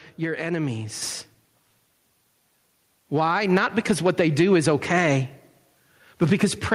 your enemies. Why? Not because what they do is okay, but because prayer,